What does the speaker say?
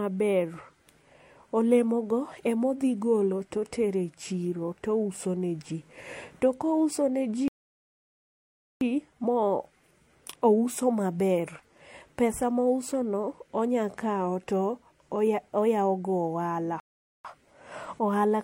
ma ber, olemo go ema odhi golo to tero e chiro to ouso ne ji. To ko ouso ne ji ma ouso ma ber ,pesa ma ouso no onya kawo to oyawo go ohala. Ohala